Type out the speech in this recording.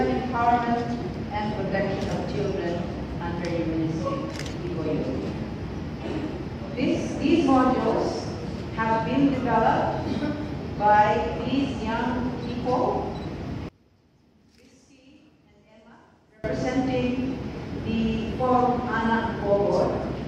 This, these modules have been developed by these young people, Christy and Emma, representing the Pog Anak Board.